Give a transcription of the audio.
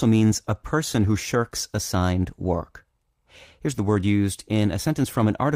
means a person who shirks assigned work. Here's the word used in a sentence from an article